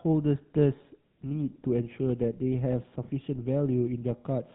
holders thus need to ensure that they have sufficient value in their card's